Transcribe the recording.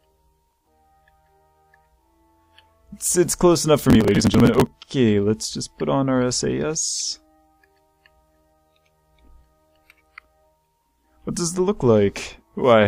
It's it's close enough for me, ladies and gentlemen. Okay, let's just put on our SAS. What does it look like? Why,